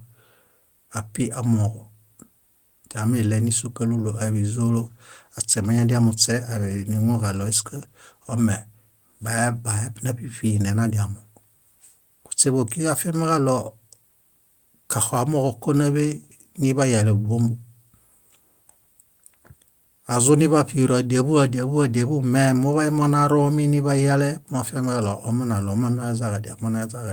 api amooġo teamiɭe nísukalulo aiḃizolo aśemañadiamuśe niŋuġaɭo ome baeb baeb náṗiṗine nadiamo. Kuśeḃuġo ókiro afiamiġaɭo kaxoamooġo kónaḃe niḃaiyale bóbombo. Azunibaṗiro ádiabon, ádiabon, ádiabon ma muḃay monarominiḃaiyale moafiamiġaɭ omunaɭomonaeźaġadial monaeźaġadial.